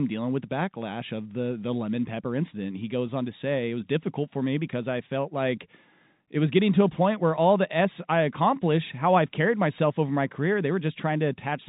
dealing with the backlash of the the lemon pepper incident. He goes on to say, "It was difficult for me because I felt like it was getting to a point where all the S I accomplish, how I've carried myself over my career, they were just trying to attach